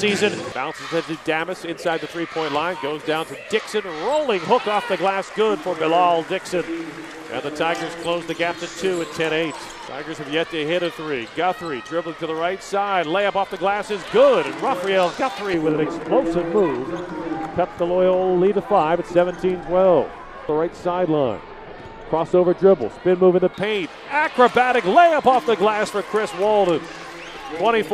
season. Bounces into Damas inside the three-point line, goes down to Dixon, rolling hook off the glass, good for Bilal Dixon. And the Tigers close the gap to two at 10-8. Tigers have yet to hit a three. Guthrie dribbling to the right side, layup off the glass is good, and Rafriel Guthrie with an explosive move. Cuts the Loyola lead to five at 17-12. The right sideline. Crossover dribble, spin move in the paint. Acrobatic layup off the glass for Chris Walden. 24